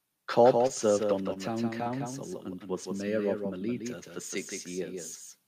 Cobb served on the town council and was mayor of Melita for six years.